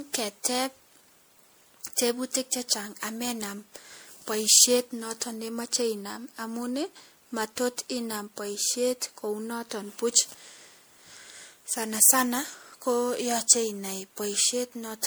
keteb tebutik chechang' amenam boisiet noton nemoche inam amun ii matot inam boisiet kounoton buch sana sana koyoche inai boisiet noton